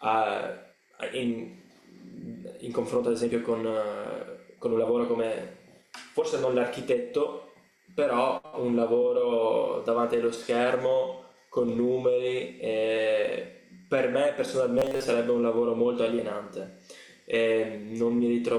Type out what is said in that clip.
Ah, in, in confronto, ad esempio, con, eh, con un lavoro come forse non l'architetto, però un lavoro davanti allo schermo con numeri. eh, per me personalmente sarebbe un lavoro molto alienante e non mi